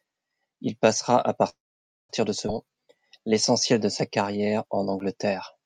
Il passera à partir de ce moment, l'essentiel de sa carrière en Angleterre.